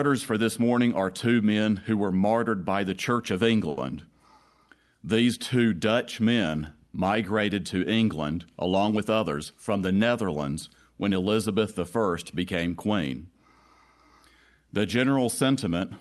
martyrs for this morning are two men who were martyred by the Church of England. These two Dutch men migrated to England, along with others, from the Netherlands when Elizabeth I became queen. The general sentiment